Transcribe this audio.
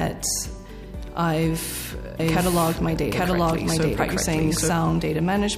that I've cataloged my data correctly. So practicing sound data management